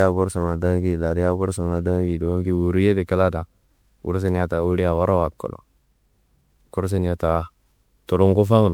gursunga daangi ladia gursunga daangi dowo njo wuri yedo kladan. Gursunia ta woli aworo walkuno, gursunia ta tudu ngufawuno,